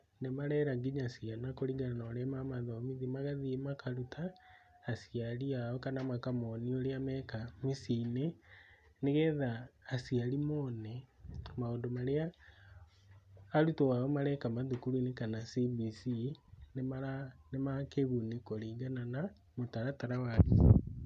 nĩ marera kũringana na ũrĩa mamathomithi magathiĩ makaruta aciari ao kana makamoonia ũrĩa mekaga mĩciĩ-inĩ, nĩgetha aciari mone maũndũ marĩa , arutwo ao mareka mathũkũru-inĩ kana CBC nĩ mara nĩma kĩguni kũringana na mũtaratara wa CBC.